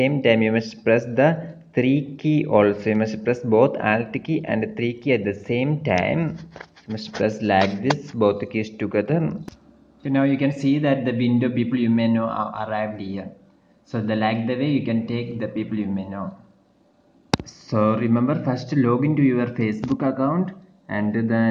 same time you must press the 3 key also you must press both alt key and 3 key at the same time you must press like this both keys together so now you can see that the window people you may know are arrived here so the like the way you can take the people you may know so remember first log into your facebook account and the